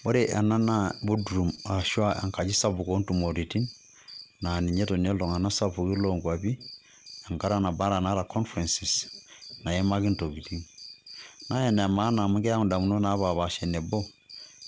Ore ena naa board roam ashu enkaji sapuk o ntumoritin naa ninye etonie iltung'anak sapukin lo nkuapi enkata naba naa enaata conference naimaki intokitin. Naa ene maana amu keyau ndamunot napaapaasha enebo